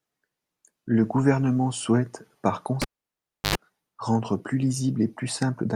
Le Gouvernement souhaite, par conséquent, rendre plus lisible et plus simple